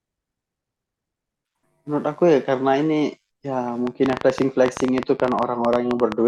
Menurut aku ya karena ini ya mungkin yang flexing-flexing itu kan orang-orang yang berduit